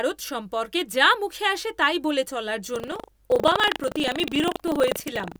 ভারত সম্পর্কে যা মুখে আসে তাই বলে চলার জন্য ওবামার প্রতি আমি বিরক্ত হয়েছিলাম।